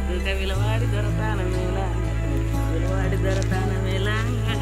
పెట్టు కవిలవాడి దొరతాన మేలా విలువాడి దొరతాన